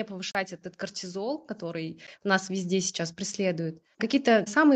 повышать этот кортизол, который нас везде сейчас преследует. Какие-то самые